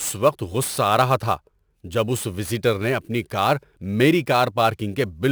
اس وقت غصہ آ رہا تھا جب اس وزیٹر نے اپنی کار میری کار پارکنگ کے